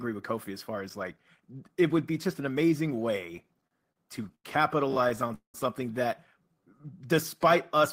agree with Kofi as far as like it would be just an amazing way to capitalize on something that despite us